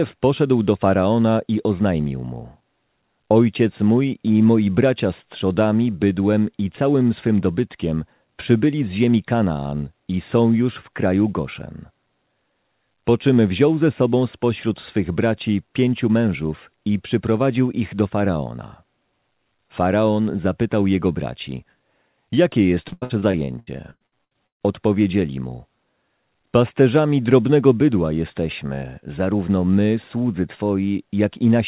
poszedł do Faraona i oznajmił mu – Ojciec mój i moi bracia z trzodami, bydłem i całym swym dobytkiem przybyli z ziemi Kanaan i są już w kraju Goszen. Po czym wziął ze sobą spośród swych braci pięciu mężów i przyprowadził ich do Faraona. Faraon zapytał jego braci, jakie jest wasze zajęcie? Odpowiedzieli mu, pasterzami drobnego bydła jesteśmy, zarówno my, słudzy twoi, jak i nasi